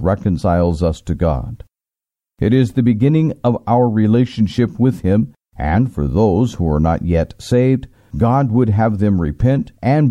reconciles us to God. It is the beginning of our relationship with Him, and for those who are not yet saved, God would have them repent and